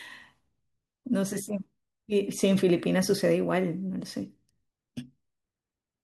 No sé si, y- si en Filipinas sucede igual, no lo sé.